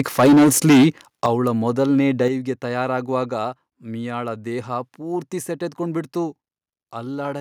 ಫೈನಲ್ಸ್ಲಿ ಅವ್ಳ ಮೊದಲ್ನೇ ಡೈವ್ಗೆ ತಯಾರಾಗ್ವಾಗ ಮಿಯಾಳ ದೇಹ ಪೂರ್ತಿ ಸೆಟೆದ್ಕೊಂಡ್ಬಿಡ್ತು, ಅಲ್ಲಾಡಕ್ಕೇ